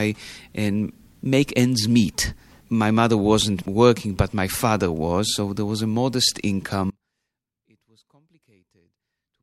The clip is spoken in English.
and make ends meet. My mother wasn't working, but my father was, so there was a modest income.